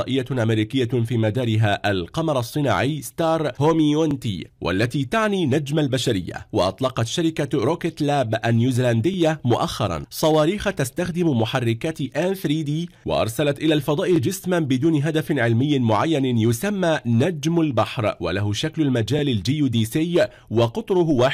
فضائية أمريكية في مدارها القمر الصناعي ستار هوميونتي والتي تعني نجم البشرية وأطلقت شركة روكيت لاب النيوزيلندية مؤخرا صواريخ تستخدم محركات كان 3D وأرسلت إلى الفضاء جسما بدون هدف علمي معين يسمى نجم البحر وله شكل المجال الجيوديسي وقطره واحد